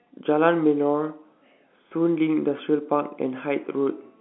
Jalan Melor Shun Li Industrial Park and Hythe Road